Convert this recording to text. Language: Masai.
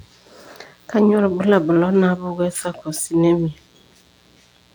Kainyio irbulabul onaapuku eSarcosinemia?